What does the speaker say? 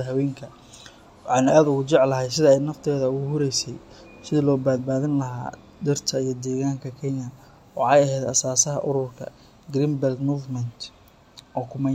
haweenka. Waxaan aad ugu jeclahay sida ay nafteeda ugu huraysay sidii loo badbaadin lahaa dhirta iyo deegaanka Kenya. Waxay ahayd aasaasaha ururka Green Belt Movement oo kumanyaal